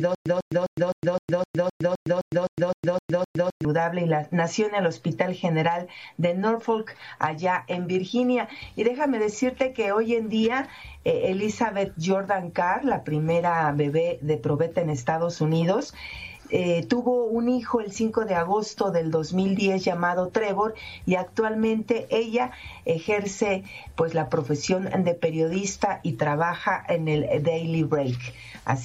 saludable y la, nació en el Hospital General de Norfolk, allá en Virginia. Y déjame decirte que hoy en día eh, Elizabeth Jordan Carr, la primera bebé de probeta en Estados Unidos, eh, tuvo un hijo el 5 de agosto del 2010 llamado Trevor y actualmente ella ejerce pues la profesión de periodista y trabaja en el Daily Break. Así